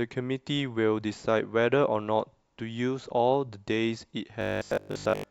the committee will decide whether or not to use all the days IT has set aside